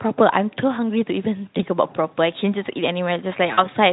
proper I'm too hungry to even think about proper I can just eat anywhere just like outside